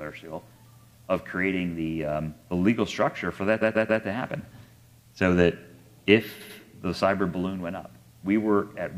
of creating the, um, the legal structure for that to happen. So that if the cyber balloon went up, we were at